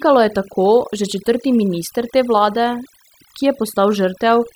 Pikalo je tako že četrti minister te vlade, ki je postal žrtev